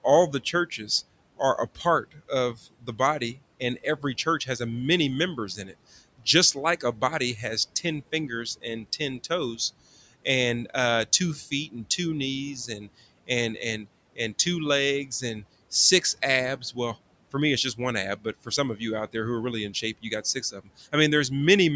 all the churches are a part of the body, and every church has a many members in it. Just like a body has 10 fingers and 10 toes, and uh, two feet and two knees and and and and two legs and six abs. Well, for me, it's just one ab, but for some of you out there who are really in shape, you got six of them. I mean, there's many